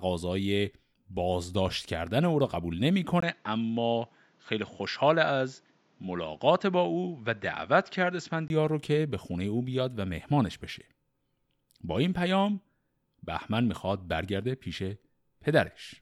تقاضای بازداشت کردن او را قبول نمیکنه اما خیلی خوشحال از ملاقات با او و دعوت کرد اسپندیار رو که به خونه او بیاد و مهمانش بشه با این پیام بهمن میخواد برگرده پیش پدرش